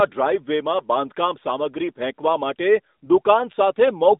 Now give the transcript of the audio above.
drive વેમાં બાંધકામ સામગ્રી ફેંકવા માટે દુકાન સાથે